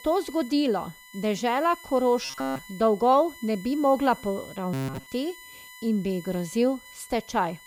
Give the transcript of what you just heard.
to zgodilo, dežela Koroška dolgov ne bi mogla poravnati in bi ji grozil stečaj.